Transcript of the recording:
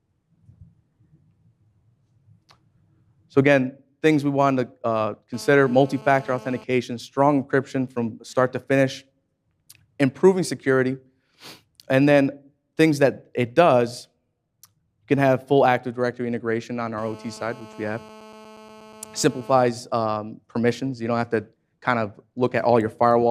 So again, things we wanted to uh, consider multi factor authentication, strong encryption from start to finish, improving security, and then things that it does. You can have full Active Directory integration on our OT side, which we have. Simplifies um, permissions. You don't have to kind of look at all your firewall